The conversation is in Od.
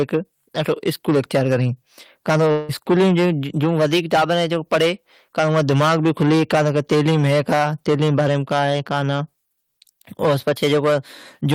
ھیک اسکول اختیار کرا وین ،کو اوین پڑھی تو اوا جی دماغ کھلی تو تعلیم ھی کو این